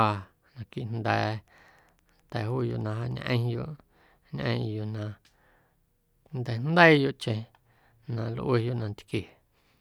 naquiiꞌ jnda̱a̱ nnda̱a̱ juuyoꞌ na jaañꞌeⁿyoꞌ ñꞌeeⁿꞌ yuu na nnteijndeiiyoꞌcheⁿ na nlꞌueyoꞌ nantquie